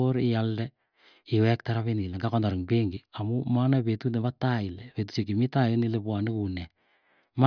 ialde iwekte rapinik ile ngakonor ing pengi amuu manae petut nepo tai ile petusyek chemii taiyun ile pwani kunee.